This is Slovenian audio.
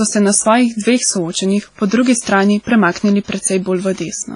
se na svojih dveh soočenjih po drugi strani premaknili precej bolj v desno.